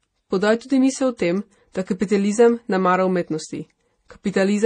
Podal je tudi misel o tem, da kapitalizem ne mara umetnosti: "Kapitalizem